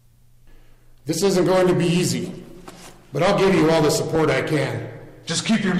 This isn't going to be easy, but I'll give you all the support I can. Just keep your